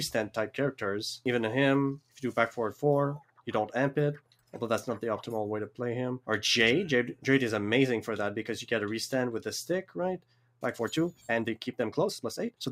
restand type characters, even in him, if you do back forward four, you don't amp it, although that's not the optimal way to play him. Or Jade. Jade, Jade is amazing for that because you get a restand with the stick, right? Like for 2, and they keep them close, plus 8. So